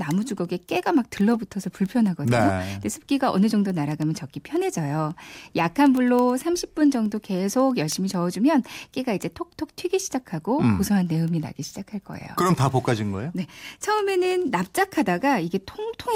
나무 주걱에 깨가 막 들러붙어서 불편하거든요. 네. 근데 습기가 어느 정도 날아가면 적기 편해져요. 약한 불로 30분 정도 계속 열심히 저어주면 깨가 이제 톡톡 튀기 시작하고 음. 고소한 내음이 나기 시작할 거예요. 그럼 다 볶아진 거예요? 네. 처음에는 납작하다가 이게 통통해지는